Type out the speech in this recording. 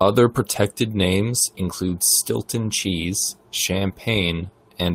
Other protected names include Stilton cheese, Champagne and